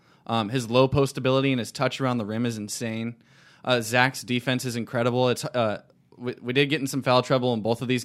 Um, his low post ability and his touch around the rim is insane. Uh, Zach's defense is incredible. It's uh, we, we, did get in some foul trouble in both of these